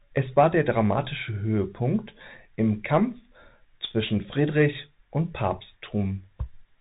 Es war der dramatische Höhepunkt im Kampf zwischen Friedrich und Papsttum.